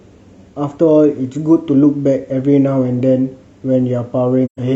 after all it's good to look back every now and then when you're powering ahead